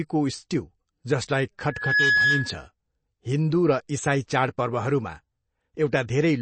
stew, जसलाई खटखटे भनिन्छ, हिन्दू र इसाई चाडपर्वहरूमा एउटा धेरै